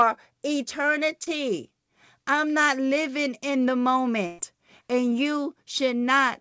eternity. I'm not living in the moment, and you should not